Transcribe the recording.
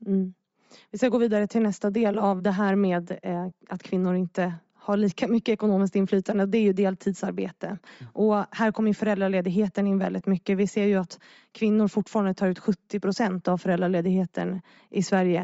mm. Vi ska gå vidare till nästa del av det här med eh, att kvinnor inte har lika mycket ekonomiskt inflytande. Det är ju deltidsarbete. Mm. Och här kommer föräldraledigheten in väldigt mycket. Vi ser ju att kvinnor fortfarande tar ut 70 procent av föräldraledigheten i Sverige